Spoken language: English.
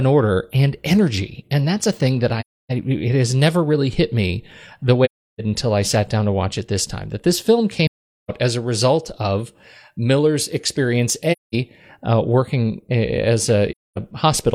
and order and energy. And that's a thing that I, I, it has never really hit me the way until I sat down to watch it this time. That this film came as a result of Miller's experience A, uh, working eh, as a, a hospital